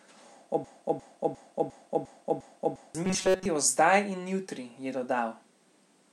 razmišljati o zdaj in jutri, je dodal.